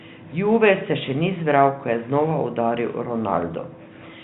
Juve se še ni zbral, ko je znova udaril Ronaldo.